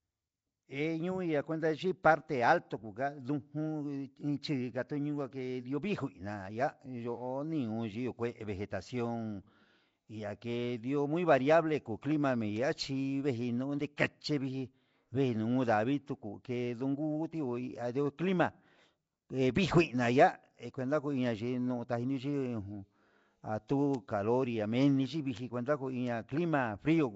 He yunia kuenta xhi parte alto kungan ndujun in chinga katuño ke nodichi na'a aya no iho no'o kué vegetación ña he di'ó muy variable kuu clima nuiachi vii veinunda ndaviku kuke veniunku nuu ndi'a andio clima, he vigui naya'a he cuenta xhi nayeimon tadixhi un atuu calor nriameni yii vixhii kuenta ko'o iña clima frio